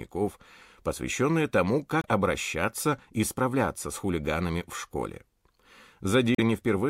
учеников, посвященные тому, как обращаться и справляться с хулиганами в школе. Задиры не впервые